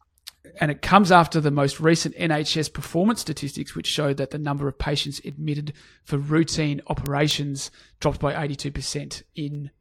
and it comes after the most recent NHS performance statistics, which showed that the number of patients admitted for routine operations dropped by 82% in